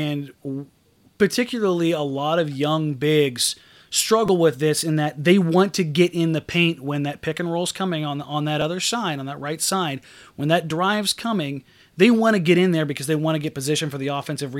And particularly a lot of young bigs struggle with this in that they want to get in the paint when that pick and roll is coming on on that other side on that right side when that drive's coming, they want to get in there because they want to get position for the offensive